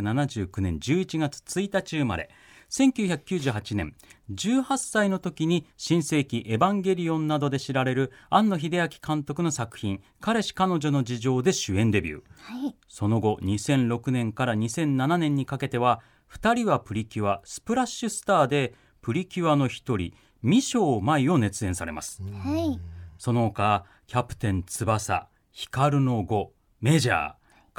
年11月1日生まれ。1998年、18歳の時に新世紀エヴァンゲリオンなどで知られる庵野秀明監督の作品、彼氏彼女の事情で主演デビュー。はい、その後、2006年から2007年にかけては、二人はプリキュア、スプラッシュスターで、プリキュアの一人、ミショマ舞を熱演されます。はい、その他、キャプテン翼、ヒカルの5、メジャー、